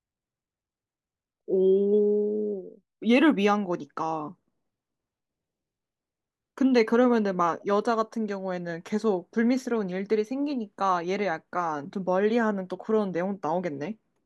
오, 얘를 위한 거니까. 근데 그러면은 막 여자 같은 경우에는 계속 불미스러운 일들이 생기니까 얘를 약간 좀 멀리하는 또 그런 내용 나오겠네.